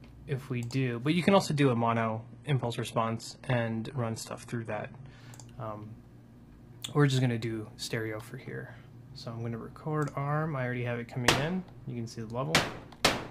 if we do, but you can also do a mono impulse response and run stuff through that. Um, we're just going to do stereo for here. So I'm going to record arm. I already have it coming in. You can see the level.